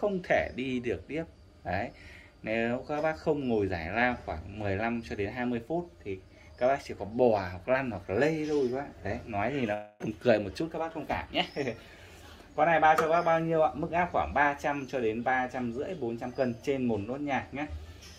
không thể đi được tiếp đấy nếu các bác không ngồi giải lao khoảng 15 cho đến 20 phút thì các bác chỉ có bò hoặc lăn hoặc lê thôi các bác đấy nói thì nó buồn cười một chút các bác thông cảm nhé con này bao cho bác bao nhiêu ạ mức áp khoảng 300 cho đến ba trăm rưỡi 400 cân trên một nốt nhạc nhé